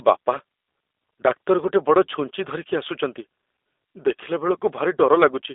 ବାପା, ଡାକ୍ତର ଗୋଟେ ବଡ଼ ଛୁଞ୍ଚି ଧରିକି ଆସୁଚନ୍ତି । ଦେଖିଲାବେଳକୁ, ଭାରି ଡର ଲାଗୁଚି ।